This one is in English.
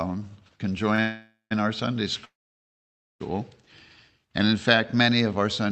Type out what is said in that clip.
can join our Sunday school. And in fact, many of our Sunday